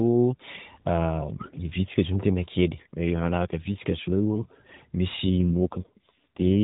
zao vitsika zao tena kely, ah manaraka vitsika zio misy moka,